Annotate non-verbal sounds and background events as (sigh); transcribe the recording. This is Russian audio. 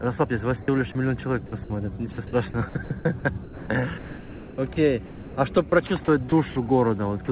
Расслабьтесь, вас всего лишь миллион человек просмотрят, ничего страшного. (laughs) Окей. А чтобы прочувствовать душу города, вот